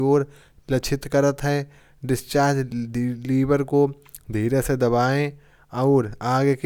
ओर लक्षित करता है। डिस्चार्ज लीवर को धीरे से दबाएं। और आगे